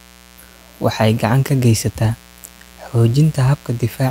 Waxay gacan ka geysataa xoojinta habka difaaca